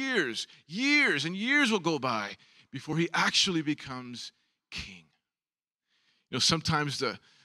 years, years, and years will go by before he actually becomes king. You know, sometimes the,